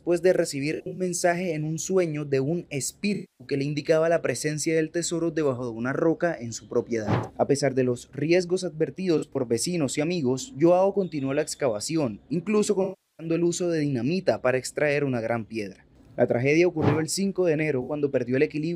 después de recibir un mensaje en un sueño de un espíritu que le indicaba la presencia del tesoro debajo de una roca en su propiedad. A pesar de los riesgos advertidos por vecinos y amigos, Joao continuó la excavación, incluso el uso de dinamita para extraer una gran piedra. La tragedia ocurrió el 5 de enero cuando perdió el equilibrio